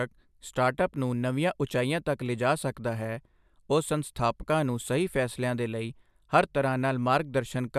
startup ਨੂੰ ਨਵੀਆਂ ਉਚਾਈਆਂ ਤੱਕ ਲਿਜਾ ਸਕਦਾ ਹੈ, ਉਹ ਸੰਸਥਾਪਕਾਂ ਨੂੰ ਸਹੀ ਫ਼ੈਸਲਿਆਂ ਦੇ ਲਈ ਹਰ ਤਰ੍ਹਾਂ ਨਾਲ ਮਾਰਗ ਦਰਸ਼ਨ ਕਰ